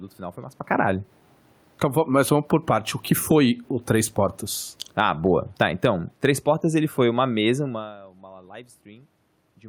produto final foi massa pra caralho. Então, mas vamos por parte. O que foi o Três Portas? Ah, boa. Tá, então, Três Portas ele foi uma mesa, uma, uma live stream de